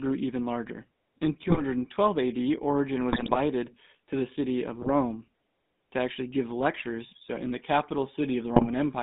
grew even larger in 212 AD, Origen was invited to the city of Rome to actually give lectures. So, in the capital city of the Roman Empire,